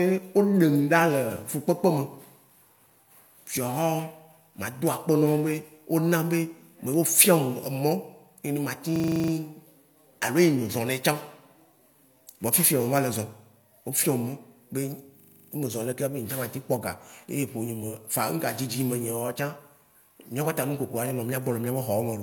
be o ɖem ɖa le fukpekpe me. Fiɔhɔ̃, ma do akpe na wo be o na be o fiɔ̃m emɔ̃ enu matĩŋ a lo nye me zɔnɛ tsã, vɔ fifia me va le zɔ̃. O fiɔm be ne me zɔ̃ lekea ŋtsã ma te kpɔ gã ye eƒo nye me fa-ŋka dzizdi me nye meo wa tsã mía kpata ŋukoko a nɔ mía gbɔ le mía be hɔ wo me